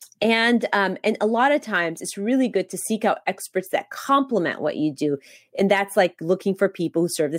and um, and a lot of times it's really good to seek out experts that complement what you do and that's like looking for people who serve the